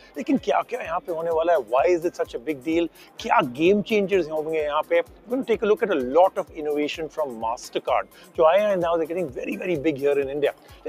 लेकिन क्या क्या यहाँ पे होने वाला है Why is it such a big deal? क्या game changers होंगे यहाँ पे We're going to take a look at a lot of innovation from MasterCard. जो आए हैं now they're getting very very big here in India.